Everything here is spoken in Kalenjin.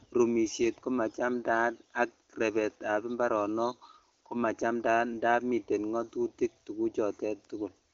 rumishet ko machamndaat ak rebetab mbaronok komachamndaat ndamun miten ng'otutik tukuchotet tukul.